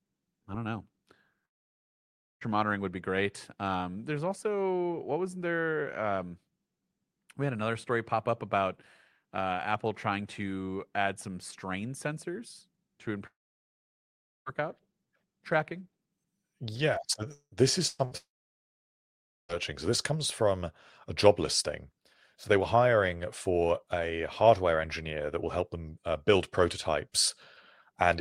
I don't know. monitoring would be great. Um, there's also what was there um, we had another story pop up about uh, Apple trying to add some strain sensors to improve workout tracking. Yeah, so this is something researching. So this comes from a job listing. So they were hiring for a hardware engineer that will help them uh, build prototypes. And